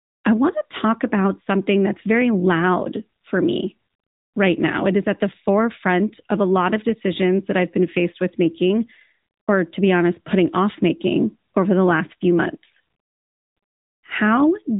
I want to talk about something that's very loud for me right now. It is at the forefront of a lot of decisions that I've been faced with making, or to be honest, putting off making over the last few months. How